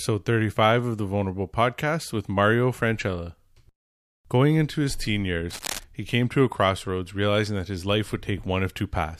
episode 35 of the Vulnerable Podcast with Mario Francella. Going into his teen years, he came to a crossroads realizing that his life would take one of two paths